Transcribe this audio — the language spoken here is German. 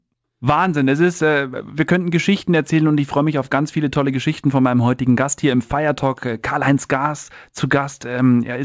Wahnsinn, es ist, äh, wir könnten Geschichten erzählen und ich freue mich auf ganz viele tolle Geschichten von meinem heutigen Gast hier im Fire Talk, äh, Karl-Heinz Gas zu Gast. Ähm, er ist